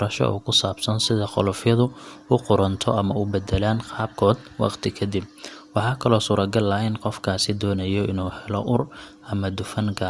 oo ku saabsan sida qolofyadu u qudhunto ama u beddelaan qaabkooda waqti ka dib. Waxaa kaloo suuragal ah in qofkaasi doonayo inuu helo ur ama dufan gaar